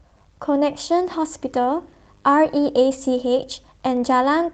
Connexion Hospital R E A C H and Jalan